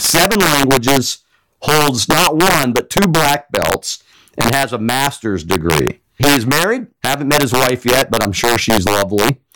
seven languages, holds not one, but two black belts, and has a master's degree. He is married, haven't met his wife yet, but I'm sure she's lovely.